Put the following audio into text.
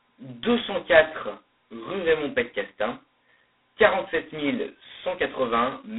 deux cent quatre rue Raymond Peydecastaing, quarante-sept mille cent quatre-vingts